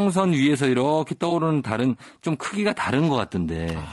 지평선 위에서 이렇게 떠오르는 달은 좀 크기가 다른 것 같던데. 아,